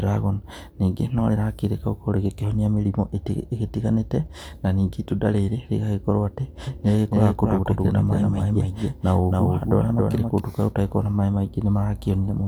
Dragon, ningĩ no rĩrakĩrĩka gũkorwo rĩkĩhonia mĩrimũ igĩtiganĩte na ningĩ itunda rĩrĩ rĩgagĩkorwo atĩ nĩ rĩgĩkũraga kũndũ gũtarĩ na matunda maingĩ na ũgũo andũ arĩa makĩrĩ kũndũ gũtagĩkoragwo na maĩ maingĩ nĩ marakĩonio